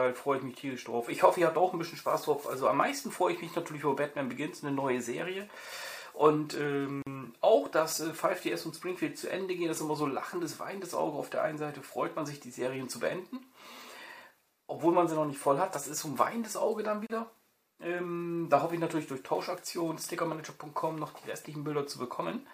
geil, freue ich mich tierisch drauf. Ich hoffe, ihr habt auch ein bisschen Spaß drauf. Also am meisten freue ich mich natürlich über Batman Begins, eine neue Serie. Und ähm, auch, dass äh, 5DS und Springfield zu Ende gehen, das ist immer so lachendes, weinendes Auge. Auf der einen Seite freut man sich, die Serien zu beenden, obwohl man sie noch nicht voll hat. Das ist so ein weinendes Auge dann wieder. Ähm, da hoffe ich natürlich durch Tauschaktion, Stickermanager.com noch die restlichen Bilder zu bekommen,